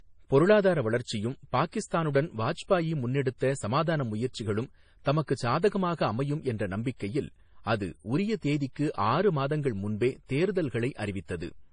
பொருளாதார வளர்ச்சியும், பாகிஸ்தானுடன் வாஜ்பாயி முன்னெடுத்த சமாதான முயற்சிகளும் தமக்குச் சாதகமாக அமையும் என்ற நம்பிக்கையில், அது உரிய தேதிக்கு ஆறு மாதங்கள் முன்பே தேர்தல்களை அறிவித்தது.